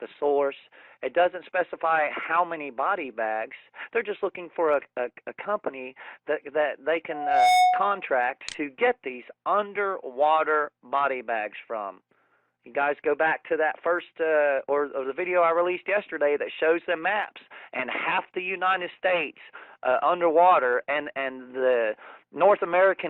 the source. It doesn't specify how many body bags. They're just looking for a, a, a company that, that they can uh, contract to get these underwater body bags from. You guys go back to that first uh, or, or the video I released yesterday that shows the maps and half the United States uh, underwater and and the North American